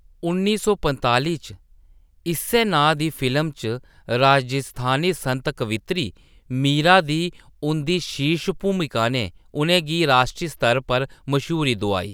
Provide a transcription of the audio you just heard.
उन्नी सौ पंजताली च इस्सै नांऽ दी फिल्म च राजस्थानी संत कवित्री मीरा दी उंʼदी शीर्ष भूमिका ने उʼनें गी राश्ट्री स्तर पर मश्हूरी दोआई।